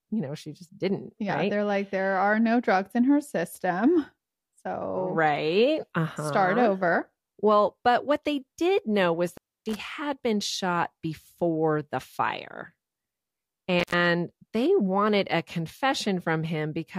you know, she just didn't. Yeah, right? they're like there are no drugs in her system. So Right. Uh-huh. Start over. Well, but what they did know was had been shot before the fire. And they wanted a confession from him